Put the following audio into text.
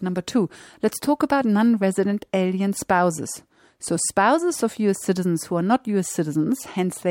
number two, let's talk about non resident alien spouses. So, spouses of US citizens who are not US citizens, hence they